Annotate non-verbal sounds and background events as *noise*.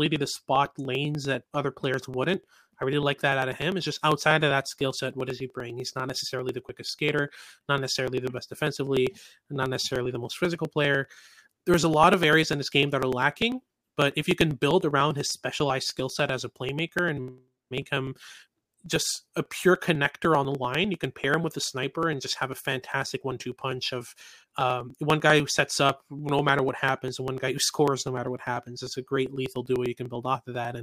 ability to spot lanes that other players wouldn't. I really like that out of him. It's just outside of that skill set, what does he bring? He's not necessarily the quickest skater, not necessarily the best defensively, not necessarily the most physical player. There's a lot of areas in this game that are lacking, but if you can build around his specialized skill set as a playmaker and make him just a pure connector on the line. You can pair him with a sniper and just have a fantastic one-two punch of um, one guy who sets up no matter what happens, and one guy who *laughs* scores no matter what happens. It's a great lethal duo you can build off of that.